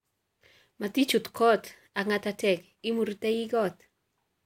Motichut ko ak nga'tatek , imurite kot.